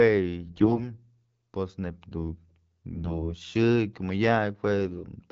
juë yë tyum pos neyb du du xyë kyumëdyakyë juedun